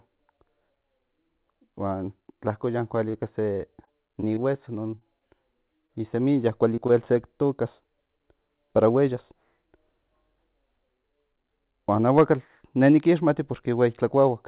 huan tlakoyan kualika se ni hueso non i semilla kuali okuel sek tokas para hueyas huan ahuakatl ne niki ixmati porque hui tlakuahuak